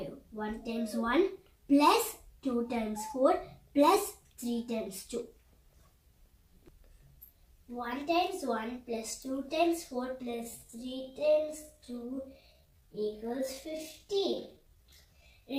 1 times 1 plus 2 times 4 plus 3 times 2. 1 times 1 plus 2 times 4 plus 3 times 2 equals 15.